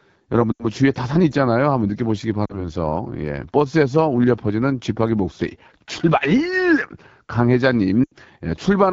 여러분들 뭐 주위에 다 산이 있잖아요. 한번 느껴보시기 바라면서 예 버스에서 울려 퍼지는 집하기 목소리 출발 강혜자님 예, 출발은